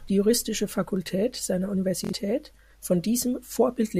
die juristische Fakultät seiner Universität von diesem vorbildlichen